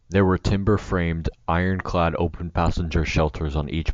There were timber framed, iron clad open passenger shelters on each